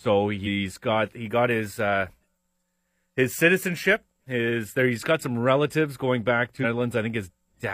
So he's got he got his uh, his citizenship his there, he's got some relatives going back to Netherlands. I think his